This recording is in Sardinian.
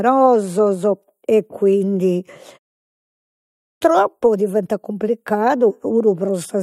numerosos e quindi, purtroppo diventat cumplicadu puru pro sa